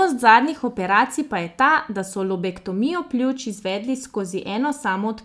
zadnjih operacij pa je ta, da so lobektomijo pljuč izvedli skozi eno samo